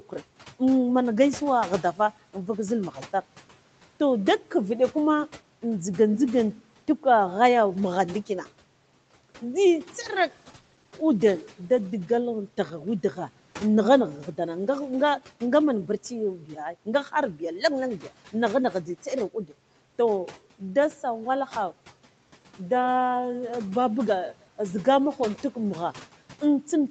kure inman gaisuna ghida fa invuk zil mugha sar to da khiviɗe kuma in jzigan jzigan intuk ghaya mugha ndikna jzitsa rek ude da digal witgha witgha nɨgha nigha ghidana nga nga man boci biya ai nga kharbiya lanlan biya nigha nigha jzitaa iri ude to da sawal kha da bubuga zigamuho intuk mugha in tsintisna